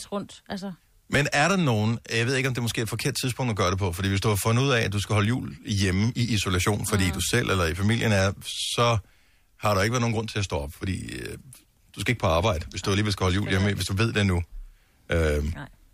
rundt. Altså. Men er der nogen, jeg ved ikke, om det er måske et forkert tidspunkt at gøre det på, fordi hvis du har fundet ud af, at du skal holde jul hjemme i isolation, fordi mm. du selv eller i familien er, så har der ikke været nogen grund til at stå op, fordi øh, du skal ikke på arbejde, hvis du alligevel skal holde jul hjemme, hvis du ved det nu. Øh,